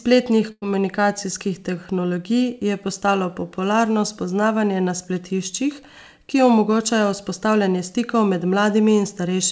spletnih komunikacijskih tehnologij je postalo popularno spoznavanje na spletiščih, ki omogočajo vzpostavljanje stikov med mladimi in starejšimi